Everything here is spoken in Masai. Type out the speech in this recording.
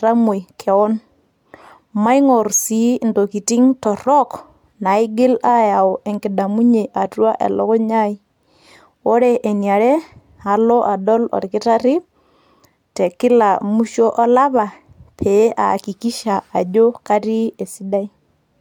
aitamuoi kewon, maing`orr sii ntokitin torrok naigil ayau enkidamunye atua elukunya ai, wore eniare alo adol orkitarri te kila musho olapa pee aakikisha ajo katii esidai.